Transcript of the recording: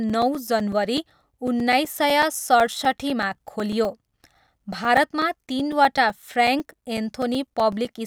नौ जनवरी उन्नाइस सय सठसट्ठीमा खोलियो, भारतमा तिनवटा फ्र्यान्क एन्थोनी पब्लिक